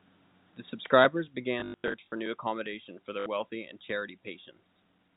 The subscribers began the search for new accommodation for their wealthy and charity patients.